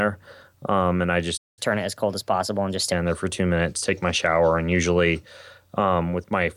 there. Um, and I just turn it as cold as possible and just stand there for two minutes, take my shower. And usually, um, with my